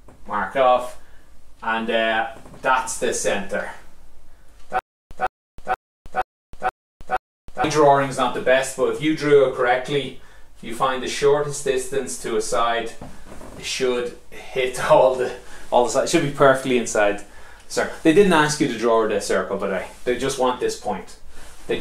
mark off, and uh, that's the center. That's drawing is not the best, but if you drew it correctly, you find the shortest distance to a side should hit all the all the sides. should be perfectly inside. Sir, they didn't ask you to draw this circle, but I, they just want this point. They